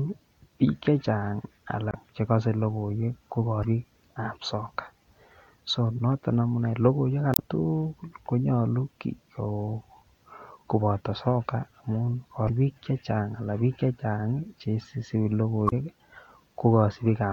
biik chechang alaa chekose lokoiwek ko kosibikab soka, so noton amune lokiwek alaktukul konyolu koboto sokat amun kosibik chechang alaa biik chechang cheisipi lokoiwek ko kosipikab